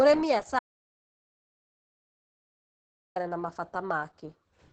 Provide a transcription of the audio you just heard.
Mũrĩmĩ acagũraga na mabata make.